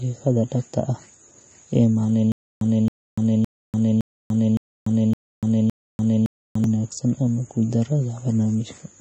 xaqiiqada dhabta ah ee maalinlaha wanaagsan ama guuldarrada barnaamijka.